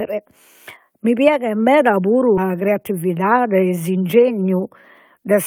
mi piaghet meda puru creatividade, de